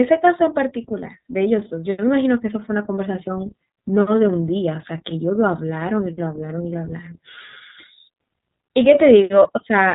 ese caso en particular de ellos dos, yo me imagino que eso fue una conversación no de un día, o sea, que ellos lo hablaron y lo hablaron y lo hablaron. ¿Y qué te digo? O sea,